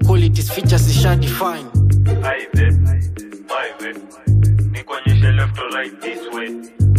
qualities features isha define Aide, aide, nikuonyeshe left or right this way